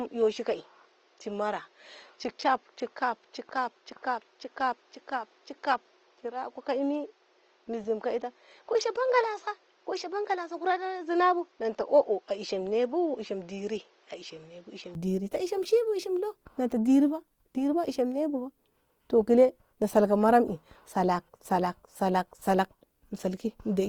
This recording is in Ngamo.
yo shika i cikaf cikaf cikaf cikaf ki rako ka'i mi na zimte ita ku ishe bangalasa- bangalasa gurdo ɗo zinabu na ishe oh oh na ishe nabu a ishe diri to ishibu ishom yo nanta diri fa diri fa na ishentemu ba to kile na salka mara'i salak salak salki mu da'i